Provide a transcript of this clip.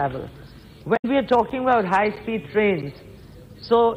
travel. When we are talking about high speed trains, so